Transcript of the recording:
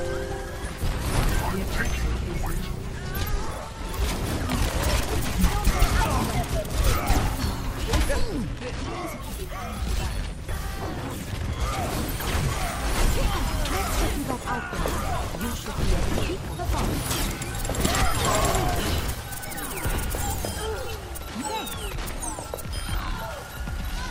I'm taking point. Oh,